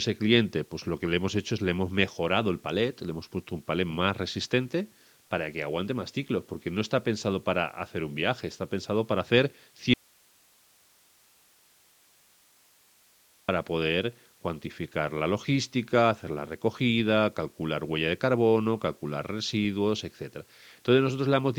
ese cliente? Pues lo que le hemos hecho es le hemos mejorado el palet, le hemos puesto un palet más resistente para que aguante más ciclos, porque no está pensado para hacer un viaje, está pensado para hacer cientos para poder cuantificar la logística, hacer la recogida, calcular huella de carbono, calcular residuos, etc. Entonces nosotros la hemos